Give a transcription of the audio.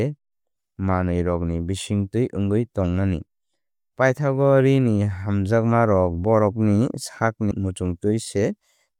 manwirokni bisingtwi wngwi tongmani. Paithago ríni hamjakmarok borokni sakni muchungtwi se